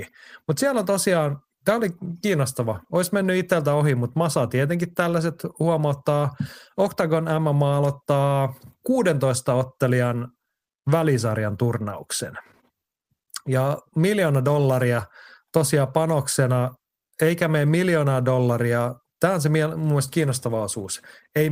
Mutta siellä on tosiaan, tämä oli kiinnostava, olisi mennyt itseltä ohi, mutta Masa tietenkin tällaiset huomauttaa. Octagon MM aloittaa 16 ottelijan välisarjan turnauksen. Ja miljoona dollaria tosiaan panoksena, eikä mene miljoonaa dollaria. Tämä on se mielestäni kiinnostava osuus. Ei